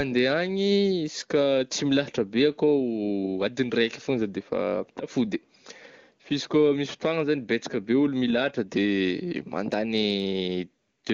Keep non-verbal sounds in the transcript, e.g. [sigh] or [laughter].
mandeha agny ih, isaka tsy milahatra be akao [hesitation] adign'iraika fô zah defa tafody, [noise] f'izy kao misy fotoagna zany betsaka be ôlo milahatra de eh mandagny deux